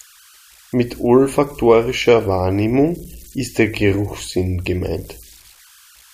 Mit olfaktorischer Wahrnehmung ist der Geruchssinn gemeint.